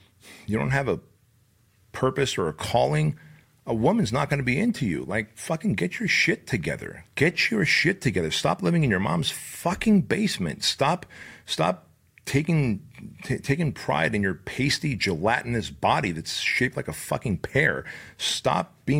you don't have a purpose or a calling, a woman's not going to be into you. Like, fucking get your shit together. Get your shit together. Stop living in your mom's fucking basement. Stop, stop taking t- taking pride in your pasty gelatinous body that's shaped like a fucking pear stop being